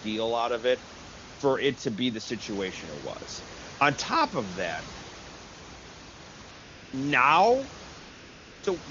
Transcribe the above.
deal out of it for it to be the situation it was. On top of that, now, so